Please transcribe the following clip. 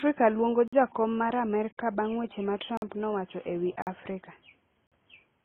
Africa luongo jakom mar Amerka bang' weche ma Trump nowacho e wi Afrika